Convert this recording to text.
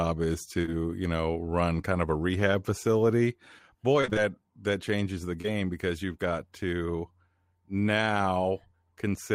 is to you know run kind of a rehab facility boy that that changes the game because you've got to now